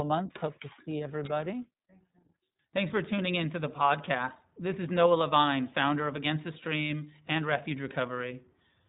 months. Hope to see everybody. Thanks for tuning in to the podcast. This is Noah Levine, founder of Against the Stream and Refuge Recovery.